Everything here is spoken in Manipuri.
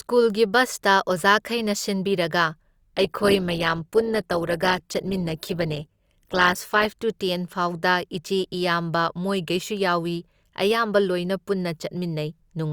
ꯁ꯭ꯀꯨꯜꯒꯤ ꯕꯁꯇ ꯑꯣꯖꯥꯈꯩꯅ ꯁꯤꯟꯕꯤꯔꯒ ꯑꯩꯈꯣꯏ ꯃꯌꯥꯝ ꯄꯨꯟꯅ ꯇꯧꯔꯒ ꯆꯠꯃꯤꯟꯅꯈꯤꯕꯅꯦ ꯀ꯭ꯂꯥꯁ ꯐꯥꯢꯐ ꯇꯨ ꯇꯦꯟ ꯐꯥꯎꯗ ꯏꯆꯦ ꯏꯌꯥꯝꯕ ꯃꯣꯏꯒꯩꯁꯨ ꯌꯥꯎꯢ ꯑꯌꯥꯝꯕ ꯂꯣꯏꯅ ꯄꯨꯟꯅ ꯆꯠꯃꯤꯟꯅꯩ